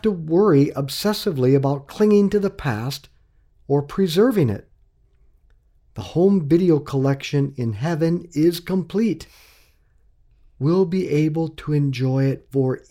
to worry obsessively about clinging to the past or preserving it. The home video collection in heaven is complete. We'll be able to enjoy it for